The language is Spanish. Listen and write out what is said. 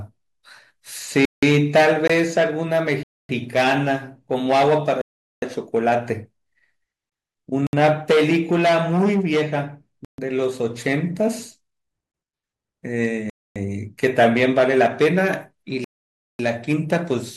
Sí, tal vez alguna mexicana, como Agua para Chocolate. Una película muy vieja de los ochentas, eh, que también vale la pena. Y la quinta, pues